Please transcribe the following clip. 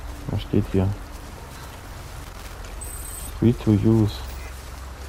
Was steht hier? Free to use.